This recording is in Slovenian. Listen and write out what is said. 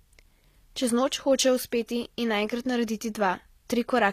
Čez noč hočejo uspeti in naenkrat narediti dva, tri korake